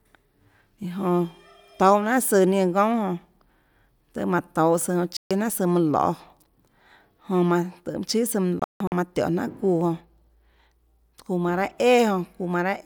jmánhå pahâ çóhã jnanhàiã jonã touhâ jnanhà søã ninâ gónàjonã tøhê mánå touhå søã jonãchíâ jnanhà søã mønâ loê jonã manã tøhê manã chíà søã mønã loê jonã manã tióhå jnanhà çuuã jonãçuuã manã raâ æàjonãçuuã manã raâ